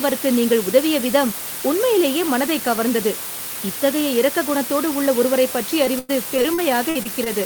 நீங்கள் உதவிய விதம் உண்மையிலேயே மனதைக் கவர்ந்தது. இத்தகைய இரக்க குணத்தோடு உள்ள ஒருவரைப் பற்றி அறிவது பெருமையாக இருக்கிறது.